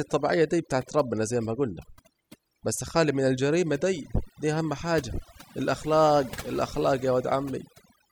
الطبيعية دي حاجة بتاعت ربنا، انما الجريمة دي، دي اهم حاجة، الاخلاج يا واد عمي